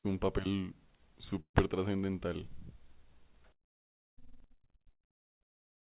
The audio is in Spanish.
un papel súper trascendental.